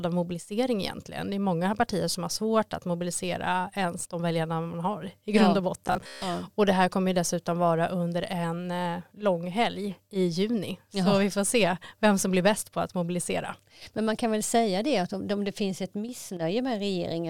av mobilisering egentligen. Det är många partier som har svårt att mobilisera ens de väljarna man har i grund och botten. Ja. Och det här kommer ju dessutom vara under en eh, lång helg i juni. Ja. Så vi får se vem som blir bäst på att mobilisera. Men man kan väl säga det att om, om det finns ett missnöje med regeringen